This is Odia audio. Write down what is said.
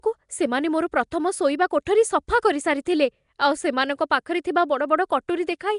ସେମାନେ ମୋର ପ୍ରଥମ ଶୋଇବା କୋଠରି ସଫା କରିସାରିଥିଲେ, ଆଉ ସେମାନଙ୍କ ପାଖରେ ଥିବା ବଡ଼ ବଡ଼ କଟୁରୀ ଦେଖାଇ